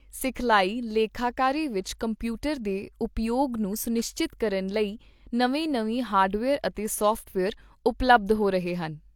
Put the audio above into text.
ਸਿਖਲਾਈ ਲੇਖਾਕਾਰੀ ਵਿੱਚ ਕੰਪਿਊਟਰ ਦੇ ਉਪਯੋਗ ਨੂੰ ਸੁਨਿਸ਼ਚਤ ਕਰਨ ਲਈ ਨਵੇਂ ਨਵੇਂ ਹਾਰਡਵੇਅਰ ਅਤੇ ਸੌਫਟਵੇਅਰ ਉਪਲੱਬਧ ਹੋ ਰਹੇ ਹਨ।